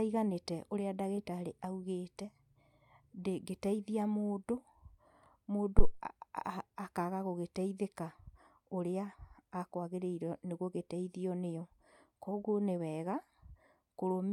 ĩtaiganĩte ũrĩa ndagĩtarĩ augĩte, ndĩgĩteithia mũndũ, mũndũ a akaga gũgĩteithĩka ũrĩa akwagĩrĩirwo nĩgũgĩteithio nĩyo. koguo nĩwega,